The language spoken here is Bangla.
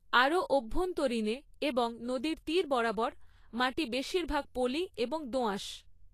আরও অভ্যন্তরীণে এবং নদীর তীর বরাবর, মাটি বেশিরভাগ পলি এবং দোআঁশ।